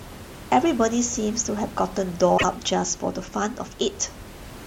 everybody seems to have gotten dolled up just for the fun of IT